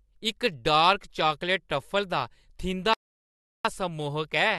इस dark chocolate truffle दा थिंधापन सम्मोहक ऐ।